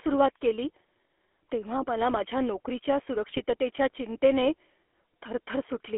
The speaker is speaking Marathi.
सुरुवात केली तेव्हा मला माझ्या नोकरीच्या सुरक्षिततेच्या चिंतेने थरथर सुटली